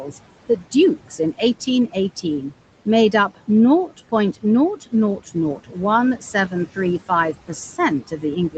that dukes in 1818 made up 0.0001735% of the English